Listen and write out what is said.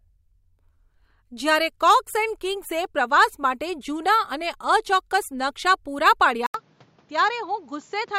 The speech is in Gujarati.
જ્યારે કોક્સ એન્ડ કિંગ્સે પ્રવાસ માટે જૂના અને અચોક્કસ નકશા પૂરા પાડ્યા, ત્યારે હું ગુસ્સે